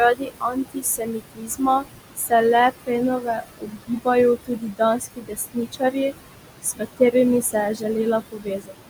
Zaradi antisemitizma se Le Penove ogibajo tudi danski desničarji, s katerimi se je želela povezati.